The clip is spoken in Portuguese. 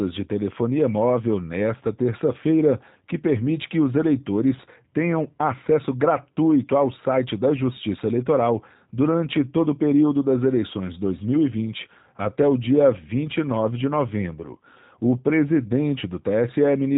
de telefonia móvel nesta terça-feira, que permite que os eleitores tenham acesso gratuito ao site da Justiça Eleitoral durante todo o período das eleições 2020 até o dia 29 de novembro. O presidente do TSE,